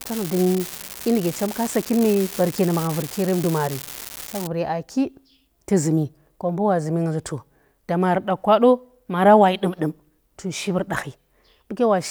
tang dung dyi nu ge chemka saakin me barke nuge magham vurki yeren dumari. Tanvurge aa ki tu zumi kom mbu wa zumi ngazato dama rudakh wa do, maarawa yi dumdum tan ship rudakha. mbuke wa ship